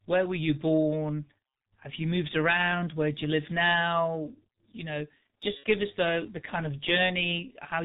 Where were you born? Have you moved around? Where do you live now? You know, just give us the, the kind of journey, how